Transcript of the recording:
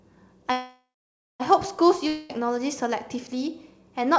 I hope schools use technology selectively and not